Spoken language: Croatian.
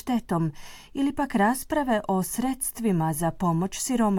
štetom ili pak rasprave o sredstvima za pomoć siromašnim